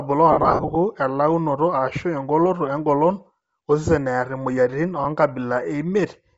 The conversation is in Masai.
onaapuku elaunoto ashu engoloto engolon osesen ear imuoyiaritin oenkabila eimiet